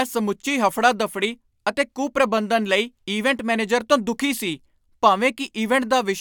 ਸਮੁੱਚੀ ਹਫੜਾ ਦਫੜੀ ਅਤੇ ਕੁਪ੍ਰਬੰਧਨ ਲਈ ਇਵੈਂਟ ਮੈਨੇਜਰ ਤੋਂ ਦੁਖੀ ਸੀ ਭਾਵੇਂ ਕੀ ਇਵੈਂਟ ਦਾ